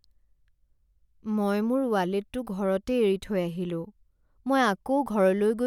মই মোৰ ৱালেটটো ঘৰতে এৰি থৈ আহিলো। মই আকৌ ঘৰলৈ